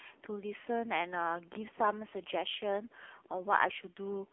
to listen and uh give some suggestion on what I should do